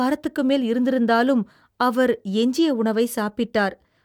வாரத்துக்கு மேல் இருந்திருந்தாலும் அவர் எஞ்சிய உணவை சாப்பிட்டார்.